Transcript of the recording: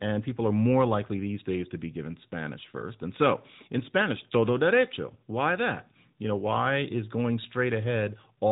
and people are more likely these days to be given Spanish first. And so, in Spanish, todo derecho. Why that? You know, why is going straight ahead